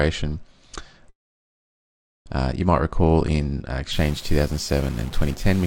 configuration. Uh, you might recall in uh, Exchange 2007 and 2010, we had sort of three main sections,